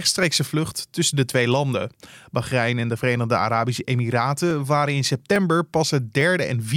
rechtstreekse vlucht tussen de twee landen. Bahrein en de Verenigde Arabische Emiraten waren in september pas het derde en